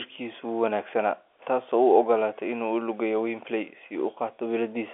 miyirkiisu wuu wanaagsanaa taas oo u ogolaatay inuu u lugeeyo Wembley si uu u qaato biladdiisa.